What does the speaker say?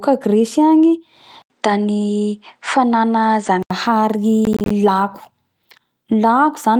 a Grecy agny da ny fanana Zagnahary lako lako zany